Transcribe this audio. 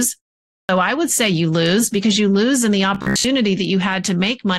Although I would say you lose because you lose in the opportunity that you had to make money